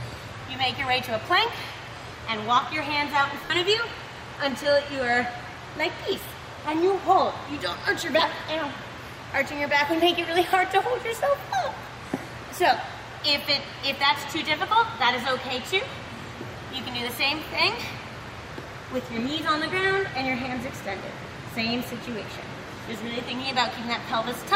you make your way to a plank and walk your hands out in front of you until you are like this. And you hold, you don't arch your back. Arching your back would make it really hard to hold yourself up. So if, it, if that's too difficult, that is okay too. You can do the same thing with your knees on the ground and your hands extended. Same situation. Just really thinking about keeping that pelvis